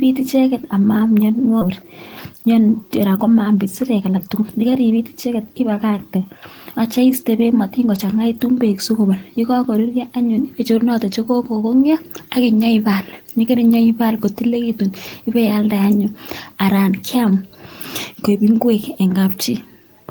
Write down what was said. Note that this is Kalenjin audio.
ibit icheget amaam mionwogik ara mwamaam isirek alak tugul. Nyetekiribit ichek ibakakte atya iste beek matiny kochanga beek si kobul ye kakorurio anyun icherunote che kokonyo ak nyoibal kitilekitu ibealde anyun anan kiam koek ingwek eng kapchi.